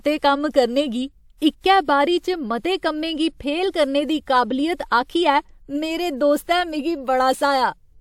मते कम्म करने गी इक्कै बारी च मते कम्में गी फेल करने दी काबलियत आखियै मेरे दोस्तै मिगी बड़ा स्हाया ।